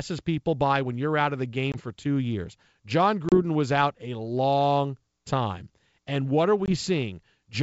people by when you're out of the game for 2 years. Jon Gruden was out a long time. And what are we seeing?